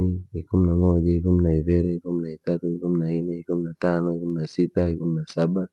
ikimi na moja, ikimi na iviri, ikimu naitatu, ikimi na ine, ikimi na tano, ikimi na sita, ikimi na saba,